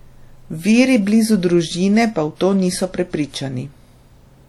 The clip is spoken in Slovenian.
Viri blizu družine pa v to niso prepričani.